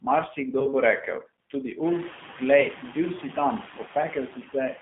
Marsikdo bo rekel, tudi Ulf, glej, bil si tam, opekel si se,